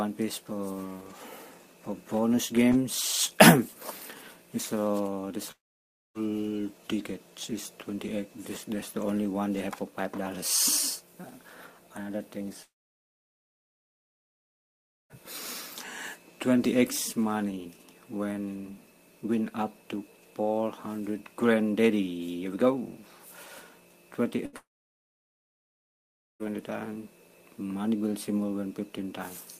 piece for for bonus games it's a this old ticket it's 28 this that's the only one they have for five dollars uh, another things 20x money when win up to 400 grand daddy. Here we go. 20x 20 times. Money bill symbol win 15 times.